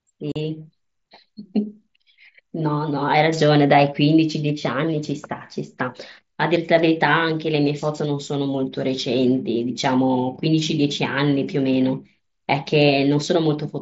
Sì. No, no, hai ragione, dai, 15-10 anni ci sta, ci sta. A dirti la verità, anche le mie foto non sono molto recenti, diciamo 15-10 anni più o meno. È che non sono molto